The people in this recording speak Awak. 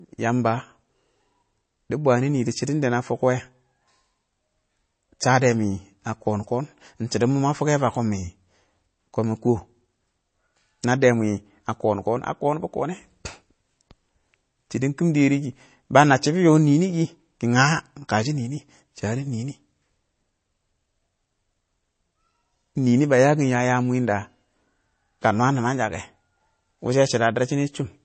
yamba dɪ bwani nɪ dɪ shɪdo da na fukwe, kɔɔn mʊ kɔɔ, shade mɪ ,a kɔɔn-kɔɔn ɪng shidɔ mɔ mə fʊk wɛ fə kɔɔn mɪ kɔɔ ɪng nə dɛ mɪn ə kɔɔn-kɔɔn ə kɔ bʊ kɔ nɛ, shɪdʊ ɪng kɪm ɪng dɛrɛ kɪ, bənə shɪbɪ ɪng wɔɔ nɪnɪ kɪ ,kɪn əhh ɪng kəshɪ nɪnɪ, shərɪ nɪrɪ,nɪnɪ bə yəə fɪn ɪng nyəm wɪdə kə nwa nimansha kɛ ,wishe shidɔ dɪrr shinne